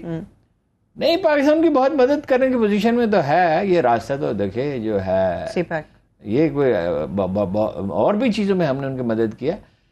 हम्म। नहीं पाकिस्तान की बहुत मदद करने की पोजीशन में तो है ये रास्ता तो देखे जो है ये कोई और भी चीज़ों में हमने उनकी मदद किया